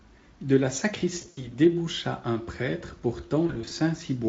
De la sacristie déboucha un prêtre portant le saint-ciboire.